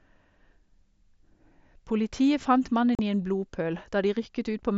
Politiet fant mannen i en blodpøl da de rykket ut på